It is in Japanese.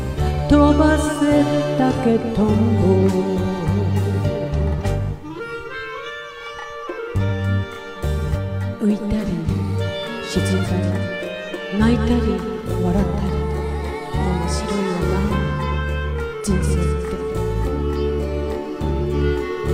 飛ばせたけど浮いたり沈んだり泣いたり笑ったり面白いよな人生